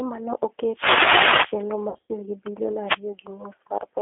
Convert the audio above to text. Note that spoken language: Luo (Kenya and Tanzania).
ne oketo chenro mar tiyo gi bilion ariyo gi nus mar